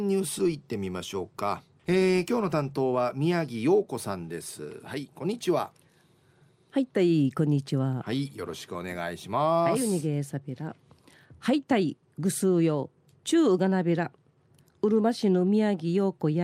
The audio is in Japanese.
ニュースいってみましょうか、えー、今日の担当は宮城陽子さんですはいこんにちははいたいこんにちははいよろしくお願いしますはいおにげさびらはいたいぐすうよちゅうがなびらうるま市の宮城陽子や